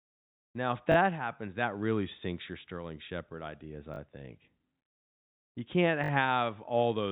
Now, if that happens, that really sinks your Sterling Shepard ideas, I think. You can't have all those